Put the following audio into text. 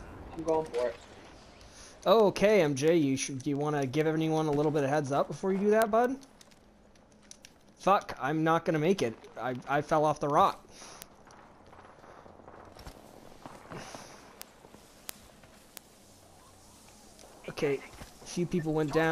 I'm going for it. Oh, okay, MJ, you should. Do you want to give anyone a little bit of heads up before you do that, bud? Fuck, I'm not gonna make it. I I fell off the rock. Okay, a few people went down.